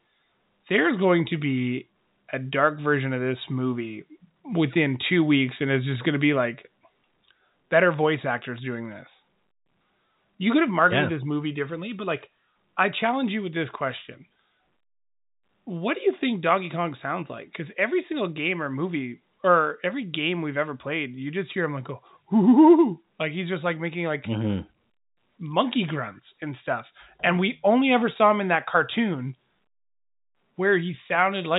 there's going to be a dark version of this movie within two weeks, and it's just going to be like better voice actors doing this. You could have marketed yeah. this movie differently, but like I challenge you with this question. What do you think Donkey Kong sounds like? Because every single game or movie or every game we've ever played, you just hear him like go, ooh, like he's just like making like mm-hmm monkey grunts and stuff. And we only ever saw him in that cartoon where he sounded like